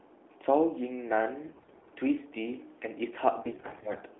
Zhou Ying NAN Twisstii and Ishak Bin Ahmad